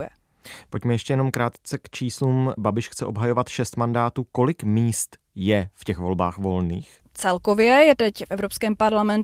Pojďme ještě jenom krátce k číslům. Babiš chce obhajovat šest mandátů. Kolik míst je v těch volbách volných? Celkově je teď v Evropském parlamentu